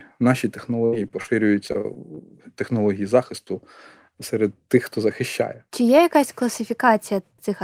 наші технології поширюються технології захисту серед тих, хто захищає. Чи є якась класифікація цих